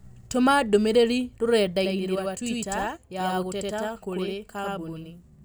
Tũma ndũmĩrĩri rũrenda-inī rũa tũita ya gũteta kũrĩĩ kambuni